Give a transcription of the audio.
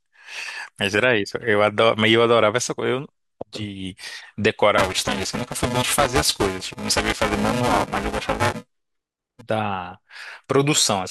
Mas era isso. Eu adoro, mas eu adorava essa coisa eu- de decorar o stand. Assim, eu nunca fui bom de fazer as coisas. Tipo, eu não sabia fazer manual, mas eu gostava da, da produção.